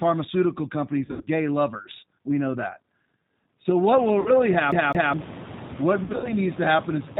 pharmaceutical companies are gay lovers. We know that. So, what will really happen, what really needs to happen, is